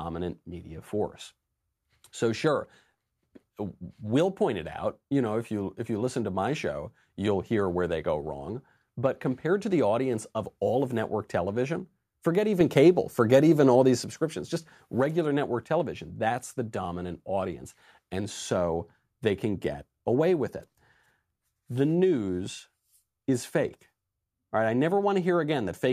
dominant media force. So sure, we Will point it out, you know, if you if you listen to my show, you'll hear where they go wrong. But compared to the audience of all of network television, forget even cable, forget even all these subscriptions, just regular network television, that's the dominant audience. And so they can get away with it. The news is fake. All right, I never want to hear again that fake